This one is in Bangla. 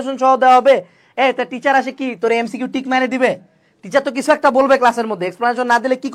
সহ দেওয়া হবে এ তা টিচার আসে কি তোর এমসিকিউ টিক মাইনে দিবে টিচার তো কিছু একটা বলবে ক্লাসের মধ্যে এক্সপ্লেনেশন না দিলে কি